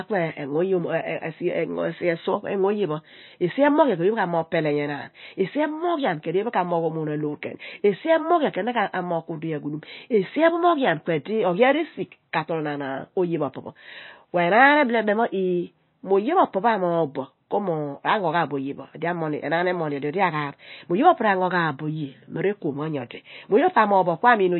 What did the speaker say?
ku mi aqhi oloqhonaan oye